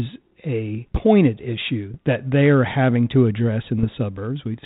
a pointed issue that they are having to address in the suburbs. We've